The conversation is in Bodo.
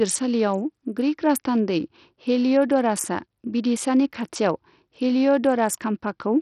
बिजिरसालियाव ग्रीक राजथान्दै हेलिय'ड'रासआ विदिशानि खाथियाव हेलिय'ड'रास खाम्फाखौ